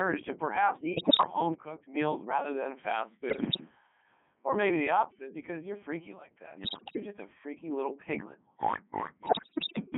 urge to perhaps eat more home cooked meals rather than fast food. Mm. Or maybe the opposite because you're freaky like that. Yeah. You're just a freaky little piglet.